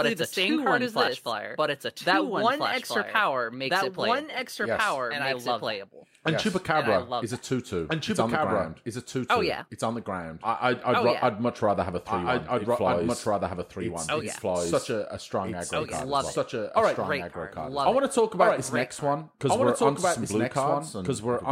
the same card as this, but it's a two-one flash flyer. That one extra power makes it playable. Yes, and I love that. And Chupacabra is a two-two. It's on the ground. Oh yeah. I, I'd, I'd, I'd much rather have a three-one. It flies it's, oh, it's yeah. such a, a, strong aggro card. Love well. it. All right. Great card. I want to talk about this next one because we're